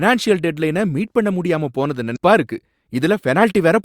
financial டெட்லைன meet பண்ண முடியாம போனத கடுப்பா இருக்கு, இதுல பெனாலிட்டி வேற